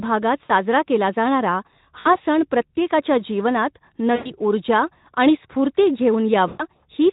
भागात साजरा केला जाणारा सण प्रत्येकाच्या जीवनात नवी ऊर्जा आणि स्फूर्ती घेऊन यावा, हीच